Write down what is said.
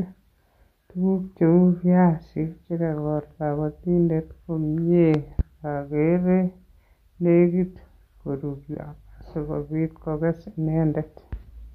tuguk cheu viazi che kagol kobotindet komyee ogere negit koruryo asikobit koges inendet.